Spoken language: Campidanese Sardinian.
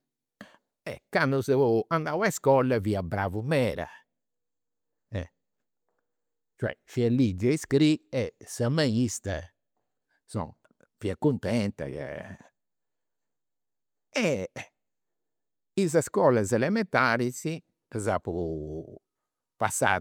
e candu seu andau a iscola fia bravu meda, cioè scidia ligi e scriri e sa maista, insoma, fiat cuntenta ca. E is iscolas elementaris ddas apu passadas